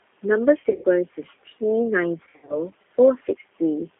Number sequence IS T nine Zero four six three